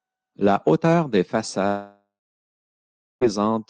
La hauteur des façades présente